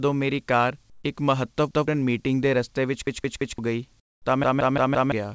ਮੇਰੀ ਕਾਰ ਇੱਕ ਮਹੱਤਵਪੂਰਨ ਮੀਟਿੰਗ ਦੇ ਰਸਤੇ ਵਿੱਚ ਖਰਾਬ ਹੋ ਗਈ ਤਾਂ ਮੈਂ ਉਦਾਸ ਹੋ ਗਿਆ।